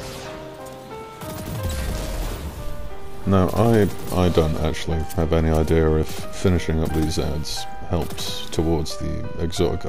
Now, I, I don't actually have any idea if finishing up these ads helps towards the exotic